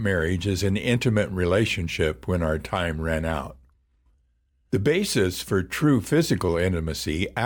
marriage as an intimate relationship when our time ran out. The basis for true physical intimacy